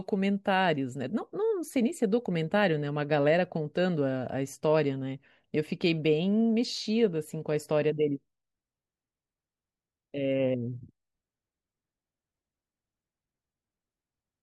documentários, né? Não, não sei nem se é documentário, né? Uma galera contando a, a história, né? Eu fiquei bem mexida, assim, com a história dele. É,